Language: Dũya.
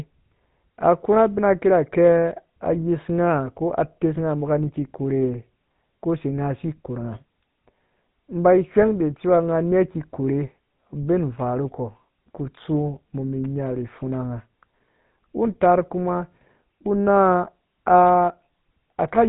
akoru nga abina kirake ayis nga ko ates nga kani ki korhe kose nga si korhunga. mbai hweng decewa nga nia ikikorhe ubin vaa nukɔ kutsu mum mi nya ni pfuna nga untarr kuma una ah-akayesa